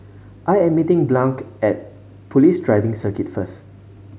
I am meeting at Police Driving Circuit first